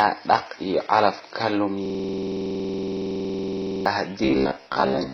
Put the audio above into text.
daaqa iyo calafka luminaya haddii la qalajiyo